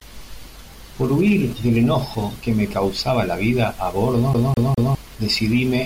por huir del enojo que me causaba la vida a bordo, decidíme